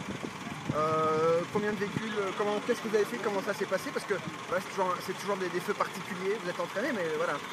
à euh, combien de véhicules, comment, qu'est-ce que vous avez fait, comment ça s'est passé Parce que c'est toujours, des, feux particuliers, vous êtes entraîné, mais voilà.